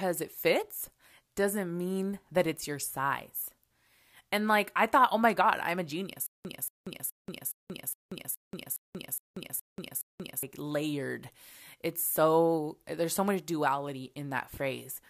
it fits doesn't mean that it's your size. And like I thought, oh my god, I'm a genius. like layered. It's so there's so much duality in that phrase.